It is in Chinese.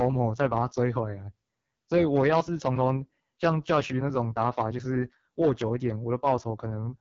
formo，再把它追回来。所以我要是从头像 Judge 那种打法，就是握久一点，我的报酬可能